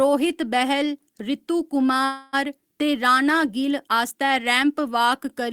रोहित बहल, रितु कुमार ते राणा गिल आस्तै ramp walk करी